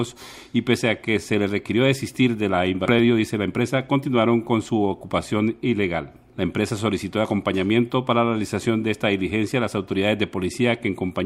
y pese a que se les requirió desistir de la invasión predio, dice la empresa, continuaron con su ocupación ilegal. La empresa solicitó acompañamiento para la realización de esta diligencia a las autoridades de policía que en compañía